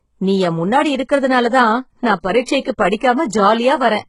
நீ என் முன்னாடி இருக்கிறதனால ,தான் நான் பரிச்சைக்கு படிக்காம ஜாலியா வரேன்